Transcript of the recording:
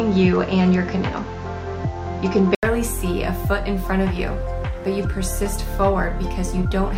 you and your canoe. You can barely see a foot in front of you, but you persist forward because you don't